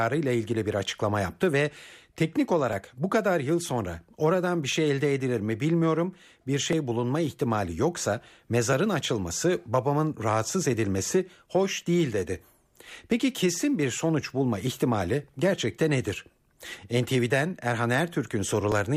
ile ilgili bir açıklama yaptı ve Teknik olarak bu kadar yıl sonra oradan bir şey elde edilir mi bilmiyorum. Bir şey bulunma ihtimali yoksa mezarın açılması, babamın rahatsız edilmesi hoş değil dedi. Peki kesin bir sonuç bulma ihtimali gerçekte nedir? NTV'den Erhan Ertürk'ün sorularını